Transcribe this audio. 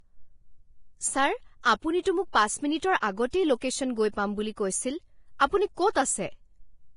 Sir আপুনিতো মোক পাঁচ মিনিটৰ আগতেই ল'কেশ্যন গৈ পাম বুলি কৈছিল। আপুনি ক'ত আছে?